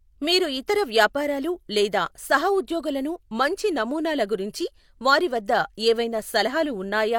మీరు ఇతర వ్యాపారాలు లేదా సహ ఉద్యోగులను మంచి నమూనాల గురించి వారి వద్ద ఏవైనా సలహాలు ఉన్నాయా